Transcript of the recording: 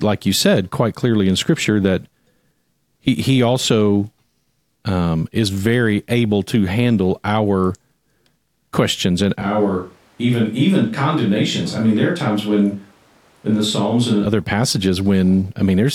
like you said, quite clearly in Scripture that he he also um, is very able to handle our questions and our even even condemnations. I mean, there are times when in the Psalms and in other passages when I mean, there's